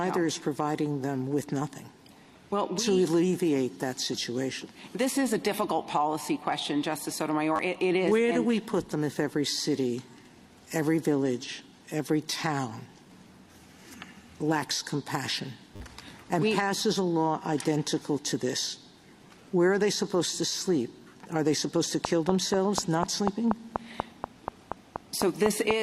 neither is providing them with nothing. Well, we, to alleviate that situation. This is a difficult policy question, Justice Sotomayor. it, it is. Where do we put them if every city, every village, every town lacks compassion and we passes a law identical to this. Where are they supposed to sleep? Are they supposed to kill themselves not sleeping? So this is